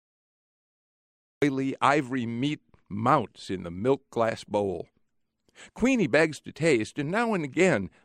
oily ivory meat mounts in the milk glass bowl. Queenie begs to taste, and now and again